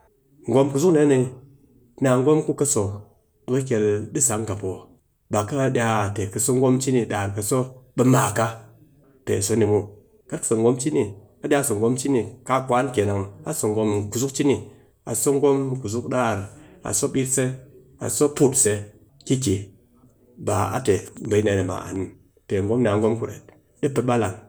Gwom kusuk dee ni nia gwom kɨ so ɓe kel ɗi sang ngha po. ɓa kar dia kat kɨ so gwom cini daar kɨ so ɓe ma ka pe so ni muw, kat so gwom cini, be daa so gwom cini kaa kwan kenan, a so gwom kusuk cini, a so gwom kusuk daar, a so bɨtse, a so putse kiki, baa a te bii dee mah an muw, pe gwom ni a gwom ku ret ɗi pee bal an